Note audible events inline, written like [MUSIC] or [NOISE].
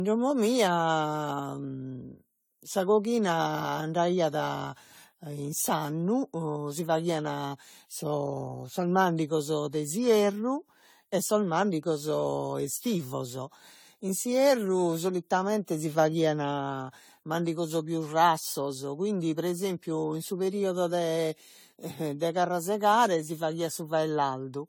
domo mia [HESITATION] sa coghina andaiat in s'annu si faghian sos sos mandigos de s'ierru e sos mandigos estivos, in s'ierru solitamente si faghian mandigos pius rassos, quindi pre esempiu in su periodo de carrasegare si faghiat su fae e lardu,